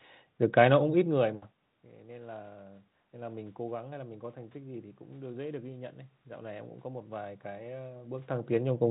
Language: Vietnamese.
được cái nó cũng ít người mà Thế nên là nên là mình cố gắng hay là mình có thành tích gì thì cũng được dễ được ghi nhận đấy dạo này em cũng có một vài cái ờ, bước thăng tiến trong công